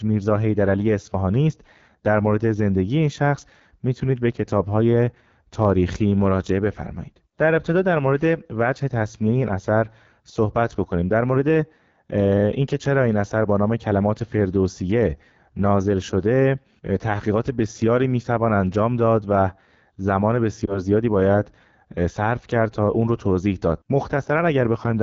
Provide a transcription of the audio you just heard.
میرزا علی اصفهانی است در مورد زندگی این شخص میتونید به کتابهای تاریخی مراجعه بفرمایید در ابتدا در مورد وجه تصمیه این اثر صحبت بکنیم در مورد اینکه چرا این اثر با نام کلمات فردوسیه نازل شده تحقیقات بسیاری میتوان انجام داد و زمان بسیار زیادی باید صرف کرد تا اون رو توضیح داد مختصرا اگر بخوایم در